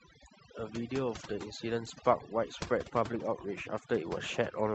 a video of the incident sparked widespread public outrage after it was shared